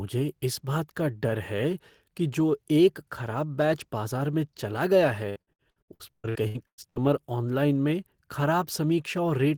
मुझे इस बात का डर है कि जो एक खराब बैच बाजार में चला गया है उस पर कहीं कस्टमर ऑनलाइन में खराब समीक्षा और